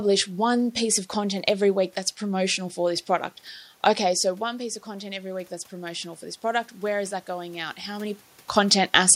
publish one piece of content every week that's promotional for this product. Okay, so one piece of content every week that's promotional for this product. Where is that going out? How many content assets